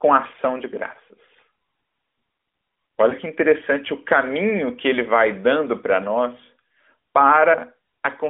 com ação de graças. Olha que interessante o caminho que ele vai dando para nós para a